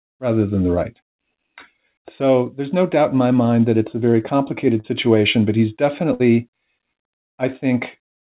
rather than the right. So, there's no doubt in my mind that it's a very complicated situation, but he's definitely, I think,